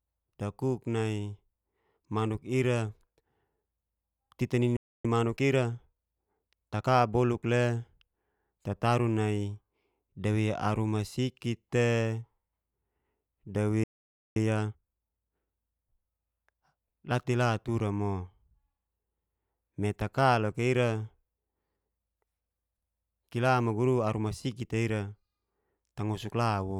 dakuk ni manuk ira tita nini manuk ira taka boluk le tataru nai dawei aru masikit te dawei latela turamo, me taka loka ira kila muguru aru masikit'a ira tangosuk la